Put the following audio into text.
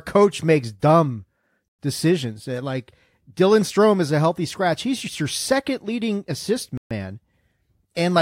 coach makes dumb decisions. That uh, like Dylan Strome is a healthy scratch. He's just your second leading assist man and